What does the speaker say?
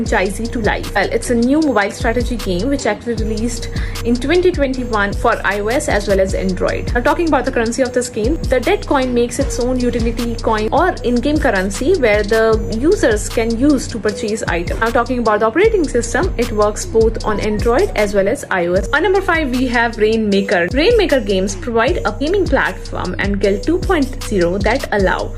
franchise to life. Well, it's a new mobile strategy game which actually released in 2021 for iOS as well as Android. Now talking about the currency of this the dead coin makes its own utility coin or in-game currency where the users can use to purchase items. Now talking about the operating system, it works both on Android as well as iOS. On number 5 we have Rainmaker. Rainmaker games provide a gaming platform and Guild 2.0 that allow